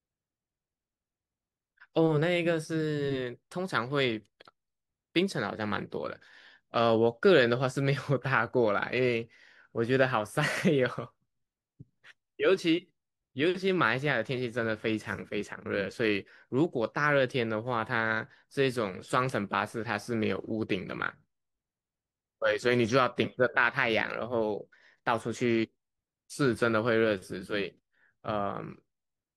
哦，那一个是通常会冰城好像蛮多的，呃，我个人的话是没有 搭过啦，因为我觉得好晒哟、尤其尤其马来西亚的天气真的非常非常热，所以如果大热天的话，它这种双层巴士它是没有屋顶的嘛，对，所以你就要顶着大太阳，然后到处去，是真的会热死。所以，嗯、